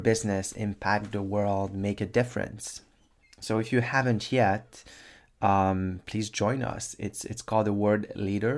business, impact the world, make a difference. So if you haven't yet, um, please join us. It's it's called the Word Leaders,